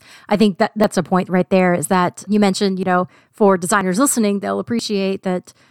i think that that's a point right there is that you mentioned you know for designers listening they'll appreciate that